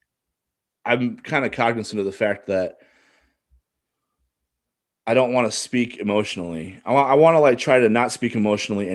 I'm kind of cognizant of the fact that I don't want to speak emotionally. I want, I want to like try to not speak emotionally